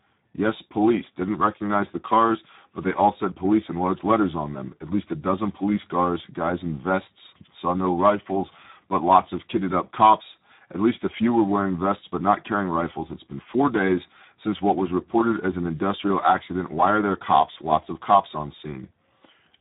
Yes, police. Didn't recognize the cars, but they all said police in large letters on them. At least a dozen police cars, guys in vests, saw no rifles, but lots of kitted up cops. At least a few were wearing vests but not carrying rifles. It's been four days since what was reported as an industrial accident. Why are there cops? Lots of cops on scene.